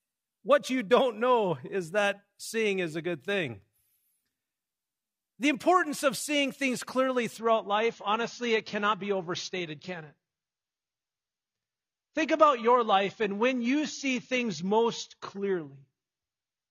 what you don't know is that seeing is a good thing. The importance of seeing things clearly throughout life, honestly, it cannot be overstated, can it? Think about your life and when you see things most clearly.